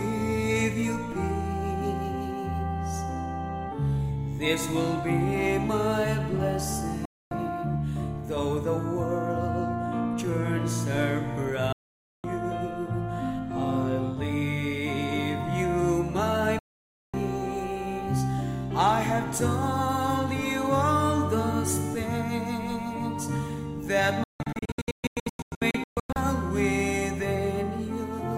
give you peace. This will be my blessing. Though the world turns around you, I'll leave you my peace. I have told you all those things that my peace may dwell within